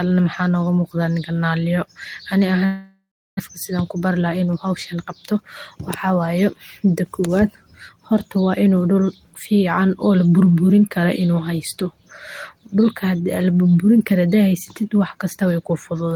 maxa noqu muqtaa ninka naaleyo, anigaa maxa kubarila qofka inuu howshan qabto maxawaye mida kowaad horta waa inuu dhul fiican oo laburburinkarin inuu heysto, dhul laburburinkarin hadaad heysatid waxkasta way